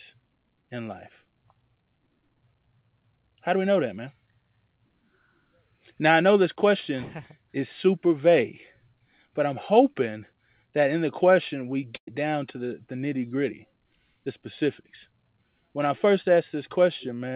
in life? How do we know that, man? Now I know this question is super vague, but I'm hoping that in the question we get down to the, the nitty gritty, the specifics. When I first asked this question,